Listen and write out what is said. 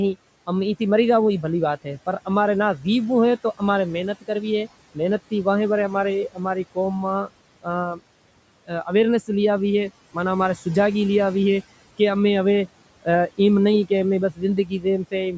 ئی مری زائوں تو بھلی وات اے۔ تو ہیک صحیح ٹھایو تو اینے بھی مطعمن کراں ایوا ایوا گراہک تو ڈینہں میں تو کئی آویں کو ایوا بھی آویں کو چریا بھی آویں تو چیوا بھی آویں۔ ائیں ایوا ایوا گراہک آویں کو الٹر گاڈی بھی ٹھراو آویں چیوا کو چیوا تو اینے کرے ہر گاڈی ٹھاوی پڑے، گاڈیوں بھی زام تھے گیوں تو مستری بھی زام تھے گیا۔ ہر کا ماناں جام دکان تھے گیا کام